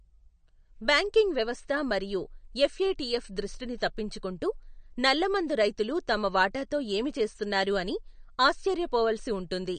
Banking వ్యవస్థ మరియు FATF దృష్టిని తప్పించుకుంటూ, నల్లమందు రైతులు తమ వాటాతో ఏమి చేస్తున్నారు అని ఆశ్చర్యపోవలసి ఉంటుంది.